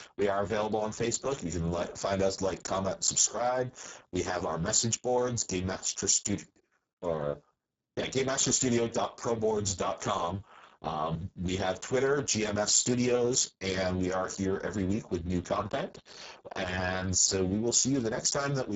We are available on Facebook. You can let, find us like, comment, subscribe. We have our message boards, Game Master Studio or yeah, GameMasterStudio.proboards.com. Um, we have Twitter, GMS Studios, and we are here every week with new content. And so we will see you the next time that we